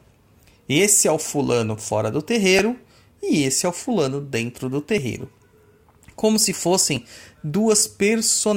Esse é o fulano fora do terreiro e esse é o fulano dentro do terreiro. Como se fossem duas